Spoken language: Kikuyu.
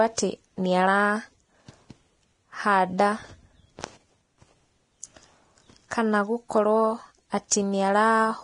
atĩ nĩ arahanda ,kana gũkorwo atĩ nĩ arahũthĩra,